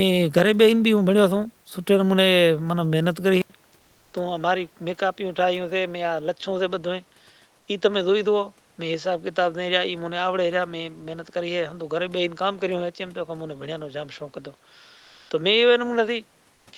میں گھرے بیٹھن بی بھنڑیو شوں تو سوٹھے مونے محنت کرئیے تو اماری بہ کاپیاوں اٹھائوں تھے اے ما لچھوں سے بدھوئین ای تمے جوئی جوں مے حساب کتاب تے ای مونے آوڑے آ محنت کریئے توں گھرے بیہن کام کریو ھے کہ چیم تے امونے بھنڑیا نوں جام شوق ھتو۔ تو اے مورے نتھی تیارے